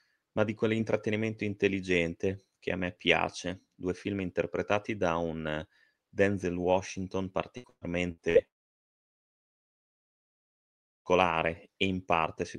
Ma di quell'intrattenimento intelligente che a me piace, due film interpretati da un eh, Denzel Washington particolarmente muscolare e in parte